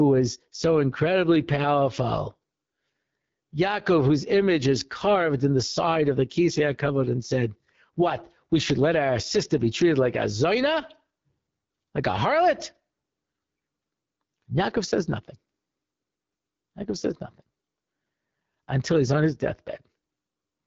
who was so incredibly powerful, Yaakov whose image is carved in the side of the Kisei HaKavod and said, "What? We should let our sister be treated like a zayna, like a harlot." And Yaakov says nothing. Yaakov says nothing until he's on his deathbed.